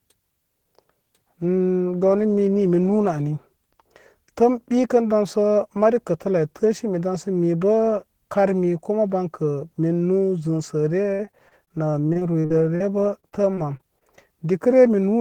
gawni mi ni mi nunə ani təm təsimi daŋsə sə mi bə kar mi kuma bankə mi nu zənsəre nə min ruydəlləre bə təm am dikəre mi nunə